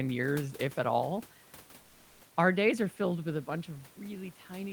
years, if at all. Our days are filled with a bunch of really tiny